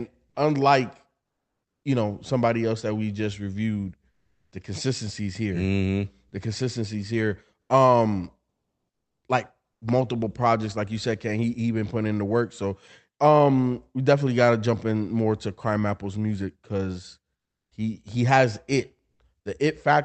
unlike, you know, somebody else that we just reviewed, the consistencies here, mm-hmm. the consistencies here. Um, like multiple projects, like you said, can he even put in the work. So um, we definitely got to jump in more to Crime Apple's music because he he has it, the it factor.